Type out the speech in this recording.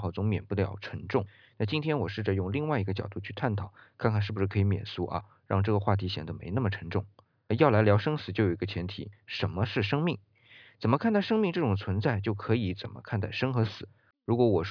候总免不了沉重。那今天我试着用另外一个角度去探讨，看看是不是可以免俗啊，让这个话题显得没那么沉重。要来聊生死，就有一个前提，什么是生命？怎么看待生命这种存在，就可以怎么看待生和死。如果我说